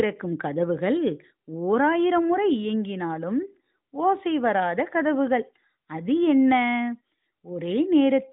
திறக்கும் கதவுகள் ஓராயிரம் முறை இயங்கினாலும் ஓசை வராத கதவுகள் அது என்ன ஒரே நேரத்தில்